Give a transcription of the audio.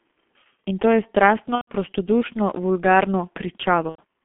In to je strastno, prostodušno, vulgarno, kričavo...